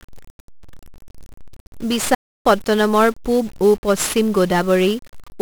বিশাখাপট্টনমৰ পূব ও পশ্চিম গোদাবৰী,